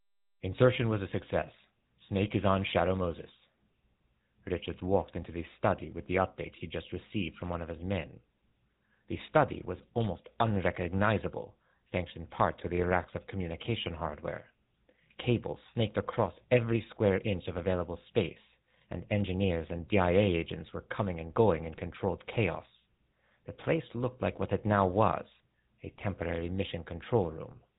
Insertion was a success. Snake is on Shadow Moses. Richard walked into the study with the update he just received from one of his men. The study was almost unrecognizable, thanks in part to the racks of communication hardware. Cables snaked across every square inch of available space, and engineers and DIA agents were coming and going in controlled chaos. The place looked like what it now was a temporary mission control room.